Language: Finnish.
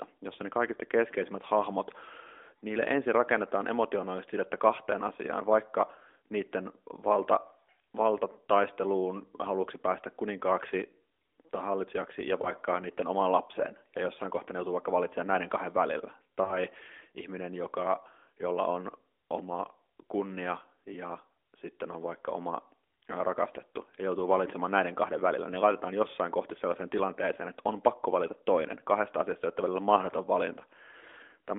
jossa ne kaikista keskeisimmät hahmot, niille ensin rakennetaan emotionaalisesti sidettä kahteen asiaan, vaikka niiden valta, valtataisteluun haluksi päästä kuninkaaksi tai hallitsijaksi ja vaikka niiden omaan lapseen. Ja jossain kohtaa ne joutuu vaikka valitsemaan näiden kahden välillä. Tai ihminen, joka, jolla on oma kunnia ja sitten on vaikka oma rakastettu ja joutuu valitsemaan näiden kahden välillä, niin laitetaan jossain kohti sellaiseen tilanteeseen, että on pakko valita toinen, kahdesta asiasta, jotta välillä on mahdoton valinta. Tämmöinen